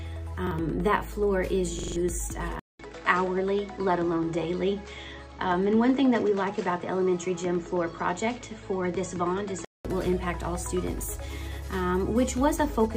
Um, that floor is used uh, hourly, let alone daily. Um, and one thing that we like about the elementary gym floor project for this bond is that it will impact all students, um, which was a focus